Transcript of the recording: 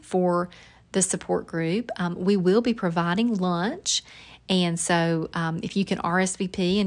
for the support group. Um, we will be providing lunch. And so, um, if you can RSVP and